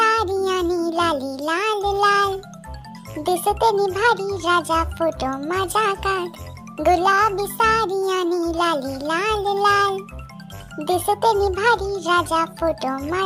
साड़ियाँ नीला लाल लाल दिसते निभारी राजा फोटो मजा का गुलाबी साड़ियाँ नीला लाल लाल दिसते निभारी राजा फोटो